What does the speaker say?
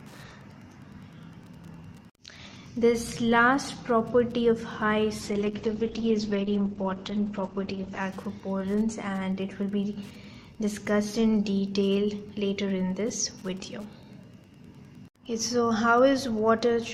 This last property of high selectivity is very important property of aquaporins and it will be discussed in detail later in this video. Okay, so how is water